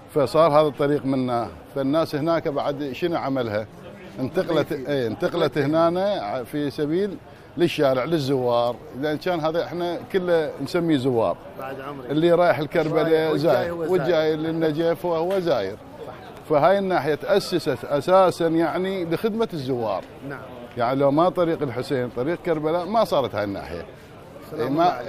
فصار هذا الطريق منا فالناس هناك بعد شنو عملها؟ انتقلت طيب. اي انتقلت هنا في سبيل للشارع للزوار لان كان هذا احنا كله نسميه زوار بعد عمري اللي رايح الكربلاء زاير والجاي للنجف وهو زاير فهاي الناحيه تاسست اساسا يعني لخدمه الزوار نعم يعني لو ما طريق الحسين طريق كربلاء ما صارت هاي الناحيه سلام إيه، ما الله